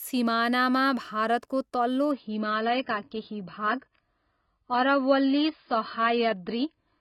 सिमानामा भारतको तल्लो हिमालयका केही भाग, अरवल्ली, सह्याद्री,